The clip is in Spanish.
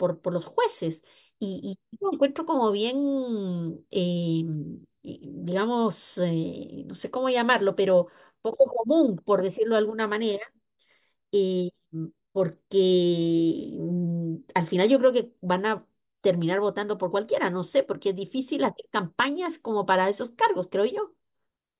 por, por los jueces. Y, y lo encuentro como bien, eh, y- digamos, eh, no sé cómo llamarlo, pero poco común, por decirlo de alguna manera eh, porque mm, al final yo creo que van a terminar votando por cualquiera, no sé, porque es difícil hacer campañas como para esos cargos, creo yo.